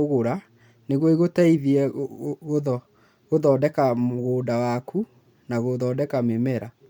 kũgũra nĩguo igũteithie gũthondeka mũgũnda waku na gũthondeka mĩmera.